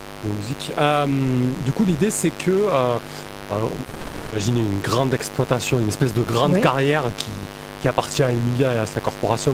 aux musiques. Euh, du coup, l'idée, c'est que. Euh, euh, imaginer une grande exploitation, une espèce de grande carrière qui, qui appartient à Emilia et à sa corporation